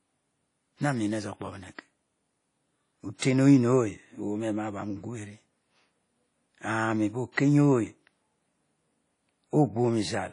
ananin, ezo okpobho heki uten onyi ooy oome nabho aani ugubheri aani pokeooy ogbebh ooro izaal